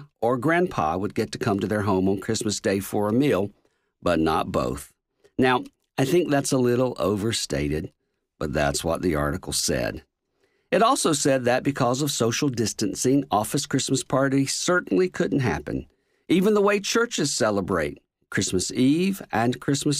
or grandpa would get to come to their home on Christmas Day for a meal, but not both. Now, I think that's a little overstated, but that's what the article said. It also said that because of social distancing, office Christmas parties certainly couldn't happen. Even the way churches celebrate Christmas Eve and Christmas